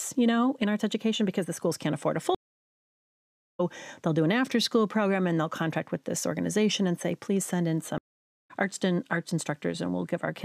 you know, in arts education because the schools can't afford a full-time so they'll do an after-school program and they'll contract with this organization and say please send in some arts and arts instructors and we'll give our